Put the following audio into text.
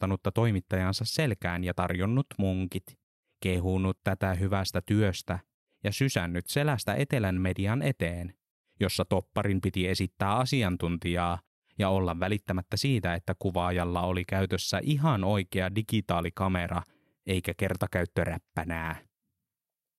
nostanutta toimittajansa selkään ja tarjonnut munkit, kehunut tätä hyvästä työstä ja sysännyt selästä etelän median eteen, jossa topparin piti esittää asiantuntijaa ja olla välittämättä siitä, että kuvaajalla oli käytössä ihan oikea digitaalikamera eikä kertakäyttöräppänää.